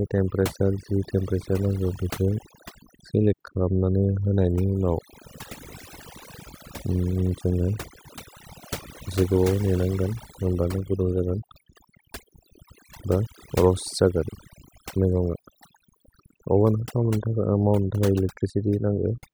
तेम्प्रेस रिसि, तेम्प्रेस नन्ग् बिक सेलिक् कलम्नौ नि हनने उ नौ। नन्ग् नै सबव् मिस तेम्प्रेस रिसि, तेम्प्रेस नन्ग् बिक सेलिक् कलम्नौ, ब गुदुन्ग् कलम्नौ, ब रोस्